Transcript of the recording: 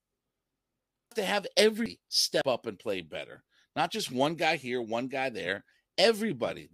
to have everybody step up and play better. Not just one guy here, one guy there everybody,